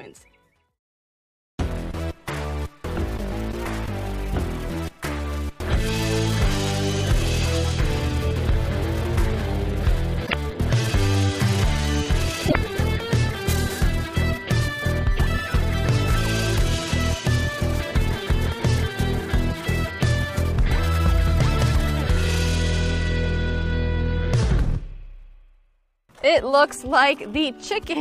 Twins. it looks like the chickens